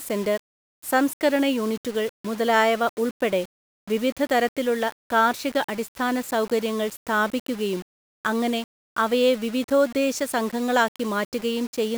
centre‍, സംസ്കരണ യൂണിറ്റുകള്‍ മുതലായവ ഉഉള്‍പ്പടെ വിവിധ തരത്തിലുള്ള കാര്ഷിക അടിസ്ഥാനസൗകര്യങ്ങള്‍ സ്ഥാപിക്കുകയും അങ്ങനെ അവയെ വിവിധദ്ദോശ സംഘങ്ങളാക്കി മാറ്റുകയും